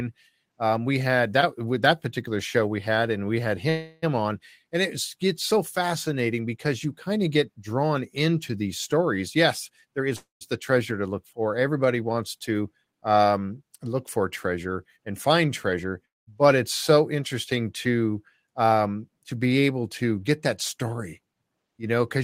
Um, we had that with that particular show we had, and we had him on, and it's it's so fascinating because you kind of get drawn into these stories. Yes, there is the treasure to look for. Everybody wants to um, look for treasure and find treasure, but it's so interesting to um, to be able to get that story, you know, because